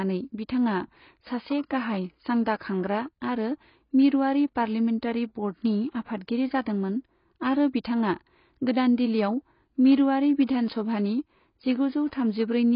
बिथाङा सासे गाहाय चांदा खांग्रा आरो मिरुआरि पार्लियमेन्टारि बर्डनि आफादगिरि जादोंमोन आरो बिथाङा गोदान दिल्लिआव मिरुआरि बिधान सभानि जिगुजौ थामजिब्रैनि